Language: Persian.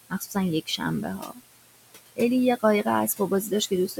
مخصوصا یک شنبه ها الی یه قایق اسب بازی داشت که دوست